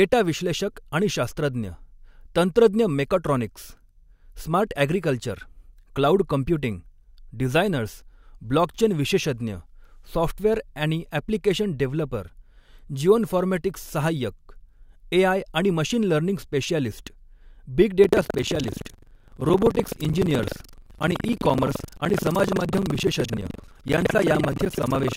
data विश्लेषक आणि शास्त्रज्ञ, तंत्रज्ञ mechatronics, smart agriculture, cloud computing, designers, blockchain विशेषज्ञ, सॉफ्टवेअर आणि अॅप्लिकेशन डेव्हलपर, जिओनफॉरमॅटिक्स सहाय्यक, एआय आणि machine learning specialist, big data specialist, robotics engineers आणि ई कॉमर्स आणि समाजमाध्यम विशेषज्ञ यांचा यामध्ये समावेश